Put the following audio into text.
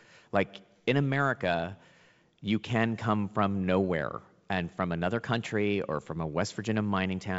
Like in America, you can come from nowhere and from another country or from a West Virginia mining town